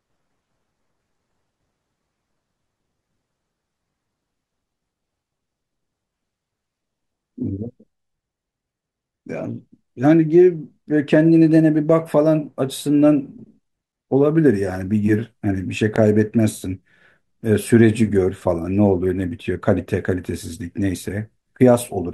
yani, yani gir ve kendini dene bir bak falan açısından olabilir yani bir gir hani bir şey kaybetmezsin. E, süreci gör falan ne oluyor ne bitiyor kalite kalitesizlik neyse kıyas olur